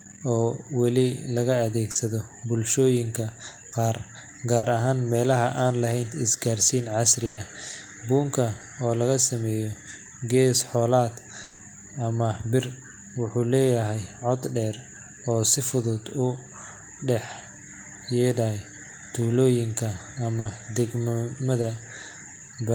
oo weli laga adeegsado bulshooyinka qaar, gaar ahaan meelaha aan lahayn isgaarsiin casri ah. Buunka, oo laga sameeyo gees xoolaad ama bir, wuxuu leeyahay cod dheer oo si fudud uga dhex yeedhaya tuulooyinka ama deegaannada